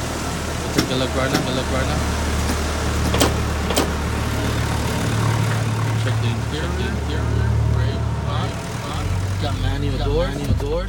We'll take a look right now. Check the interior. Great. Hot. Got manual doors.